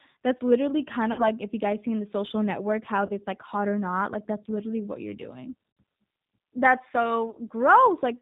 that's literally kind like if you guys seen the social network, how it's like hot or not, like that's literally what you're doing. That's so gross. Like,